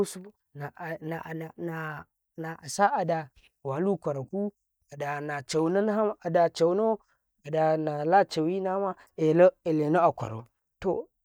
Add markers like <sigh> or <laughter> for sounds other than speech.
musu nana na <hesitation> asa ada walu ƙwaraku adana caunaunu ada caunau ada nawa ilena aƙwarau to